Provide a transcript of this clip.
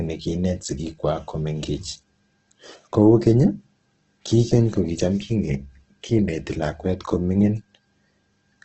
nekiinet sikikwach komengech kou keny ki keny kicham kineti lakwet koming'in